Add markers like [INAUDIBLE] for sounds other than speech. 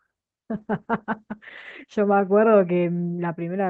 [LAUGHS] Yo me acuerdo que mm, la primera